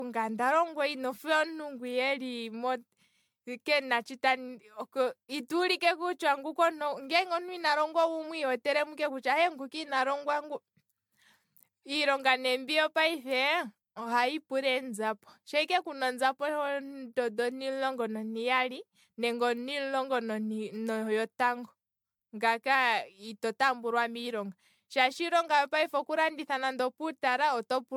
ngye onda longwa inandifa omuntu nguu eli mpeya ita ulike kutya nguka omuntu ngeenge ina longwa owu mwiiwetelemo ike kutya nguka ina longwa, iilonga ne yopayife ohayi pula eenzapo, shaa ike kuna onzapo nande oho ngundu ontimulongo nontiyali nenge ontimulongo noyotango ngaaka ito tambulwa miilonga, shaashi iilonga yopayife nande okulanditha puutala oto